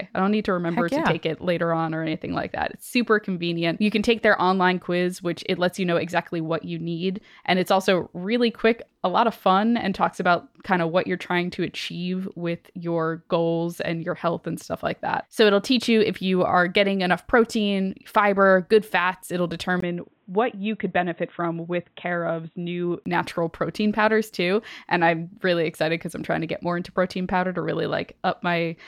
I don't need to remember yeah. to take it later on or anything like that. It's super convenient. You can take their online quiz which it lets you know exactly what you need and it's also really quick, a lot of fun and talks about kind of what you're trying to achieve with your goals and your health and stuff like that. So it'll teach you if you are getting enough protein, fiber, good fats, it'll determine what you could benefit from with Care of's new natural protein powders too. And I'm really excited because I'm trying to get more into protein powder to really like up my